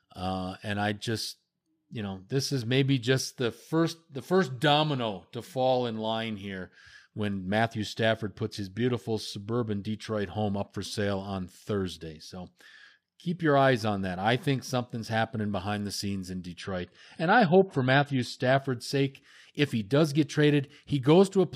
Uh, and I just you know, this is maybe just the first the first domino to fall in line here when Matthew Stafford puts his beautiful suburban Detroit home up for sale on Thursday. So keep your eyes on that. I think something's happening behind the scenes in Detroit. And I hope for Matthew Stafford's sake, if he does get traded, he goes to a